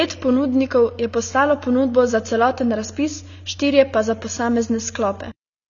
Devet ponudnikov je poslalo ponudbo za celoten razpis, štirje pa za posamezne sklope.